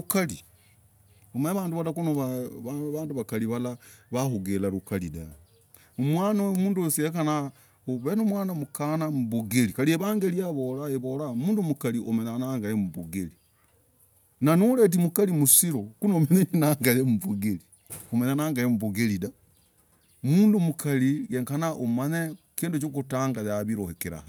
lukali umanyeku vanduu valah vanduu wakalii valah waugirah lukariir dahv mwana mnduu huyuu senyeka uvenamwana mkanah kuvikir kandi mangalii avolah mnduu mkarii humenyaaa nagaye mvugeriii noletaah mkarii msiluu hahahaha!! Unyenagey mvugeriii umenyanagaye mvugeriii dah genyekana umanye kinduu yakutangah virukirahh